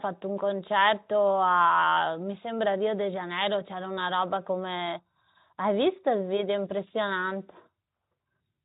fatto un concerto a, mi sembra, Rio de Janeiro, c'era una roba come... Hai visto il video? Impressionante.